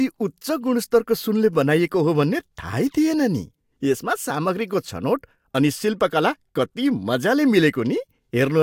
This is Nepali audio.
उच्च गुणस्तरको सुनले बनाइएको हो भन्ने थाहै थिएन नि। यसमा सामग्रीको छनोट अनि शिल्पकला कति मजाले मिलेको नि? हेर्नुहोस्